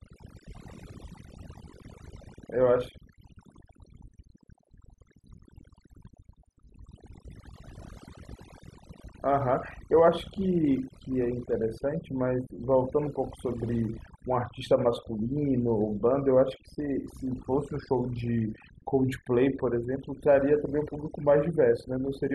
Eu acho. Aham, eu acho que, que é interessante, mas voltando um pouco sobre um artista masculino ou banda, eu acho que se, se fosse um show de Coldplay, por exemplo, traria também um público mais diverso, né? Não seria